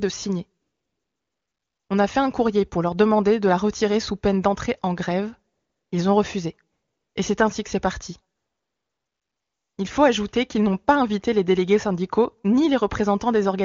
de signer. On a fait un courrier pour leur demander de la retirer sous peine d'entrée en grève. Ils ont refusé. Et c'est ainsi que c'est parti. Il faut ajouter qu'ils n'ont pas invité les délégués syndicaux ni les représentants des